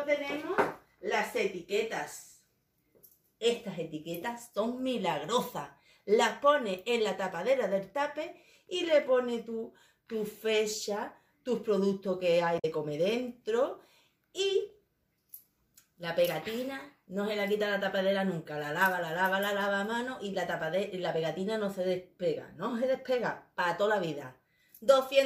tenemos las etiquetas. Estas etiquetas son milagrosas. Las pones en la tapadera del tape y le pones tu, tu fecha, tus productos que hay de comer dentro y la pegatina no se la quita la tapadera nunca, la lava, la lava, la lava a mano y la, tapadera, la pegatina no se despega, no se despega para toda la vida. 200